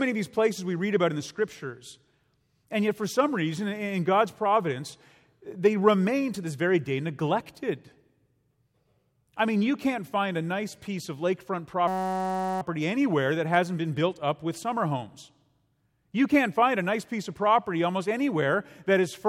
many of these places we read about in the scriptures. And yet, for some reason, in God's providence, they remain to this very day neglected. I mean, you can't find a nice piece of lakefront property anywhere that hasn't been built up with summer homes. You can't find a nice piece of property almost anywhere that is